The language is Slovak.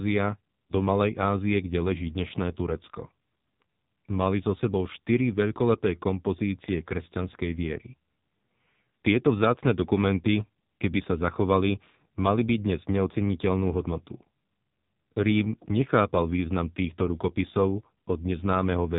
Ázia, do Malej Ázie, kde leží dnešné Turecko. Mali so sebou štyri veľkolepé kompozície kresťanskej viery. Tieto vzácne dokumenty, keby sa zachovali, mali by dnes neoceniteľnú hodnotu. Rím nechápal význam týchto rukopisov od neznámeho